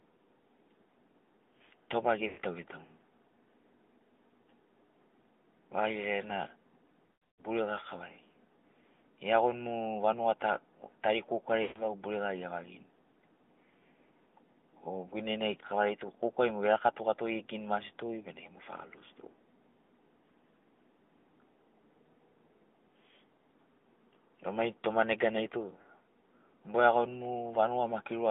toma gevetauvetauni vagerena burega kavari eagoni mu vanuga ta tari koukariai vau burega evagirini o guinenai kavari tu koukai mo erakatoato egini maserito bena ema fagalosirito a mai toma neganai tu boeagoni muuuu vanuga maki rua